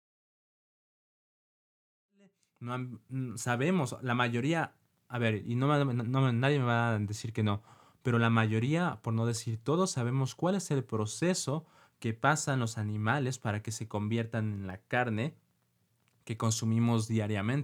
eh, si les duele, si no les duele. No, mm, sabemos, la mayoría, a ver, y no, nadie me va a decir que no, pero la mayoría, por no decir todos, sabemos cuál es el proceso que pasan los animales para que se conviertan en la carne que consumimos diariamente.